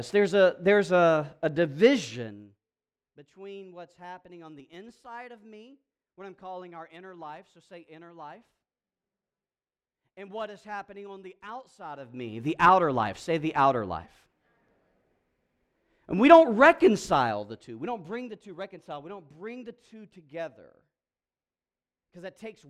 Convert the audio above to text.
there's a, there's a, a division between what's happening on the inside of me what I'm calling our inner life. So say inner life. And what is happening on the outside of me, the outer life. Say the outer life. And we don't reconcile the two. We don't bring the two reconcile. We don't bring the two together because that takes